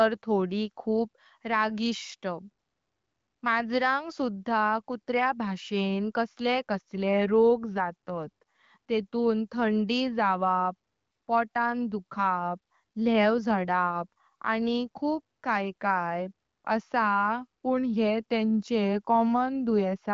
तार थोडी खूप रागीष्ट। मज्रांग सुधा कुत्रा भाषेन कसले कसले रोग जातात। तेतून थंडी जावप, पोटान दुखाप, लेव झडप, आणि खूप काय काय अस पण येह तेंचे कॉमन दुयेसा